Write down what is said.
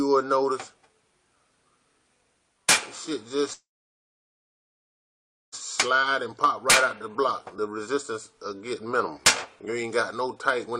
will notice shit just slide and pop right out the block. The resistance will get minimal. You ain't got no tight when